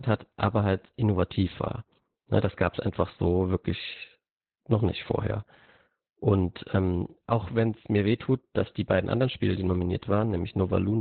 hat, aber halt innovativ war. Ne, das gab es einfach so wirklich noch nicht vorher. Und ähm, auch wenn es mir wehtut, dass die beiden anderen Spiele, die nominiert waren, nämlich Nova Luna